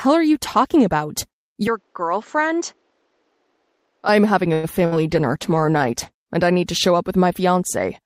are you talking about? Your girlfriend? I'm having a family dinner tomorrow night, and I need to show up with my fiance.